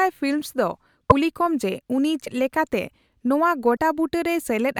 Philips ᱫᱚ ᱠᱩᱞᱤ ᱠᱚᱢ ᱡᱮ ᱩᱱᱤ ᱪᱮᱫᱞᱮᱠᱟᱛᱮ ᱱᱚᱣᱟ ᱜᱚᱴᱟᱵᱩᱴᱟᱹ ᱨᱮᱭ ᱥᱮᱞᱮᱫ